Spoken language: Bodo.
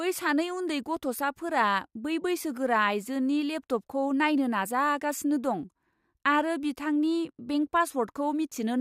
बै सानै उन्दै गथ'साफोरा बै बैसोगोरा आइजोनि लेपटपखौ नायनो नाजागासिनो दं आरो बिथांनि बेंक पासवर्डखौ मिथिनो